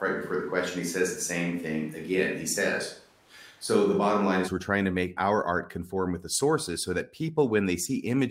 right before the question, he says the same thing again. He says, so the bottom line is we're trying to make our art conform with the sources so that people, when they see images